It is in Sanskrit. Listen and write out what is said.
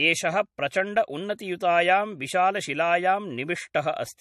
एषः प्रचण्डउन्नतियुतायां विशालशिलायां निविष्टः अस्ति